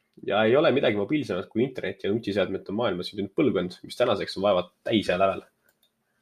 ja ei ole midagi mobiilsemat kui interneti ja nutiseadmete maailma sündinud põlvkond, mis tänaseks on vaevalt täisea lävel.